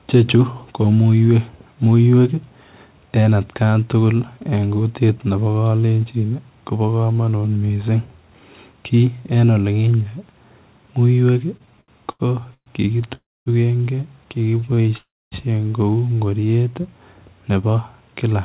Ichechu ko muiywek , muiywek en at khan tugul en kit nebo kalenjin kobaa kamanut missing kii en olikinyei muiywek ko kikitugengei ,kikiboisien kou in goriest nebo Kila